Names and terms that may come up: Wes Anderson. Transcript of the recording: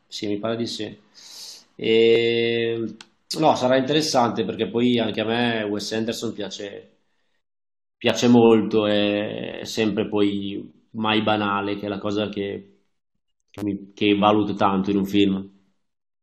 sì, mi pare di sì. Ehm, no, sarà interessante perché poi anche a me Wes Anderson piace, piace molto, è sempre poi mai banale, che è la cosa che, che mi- che valuto tanto in un film.